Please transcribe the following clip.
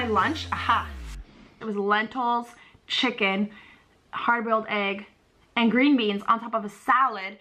lunch. Aha. It was lentils, chicken, hard-boiled egg, and green beans on top of a salad.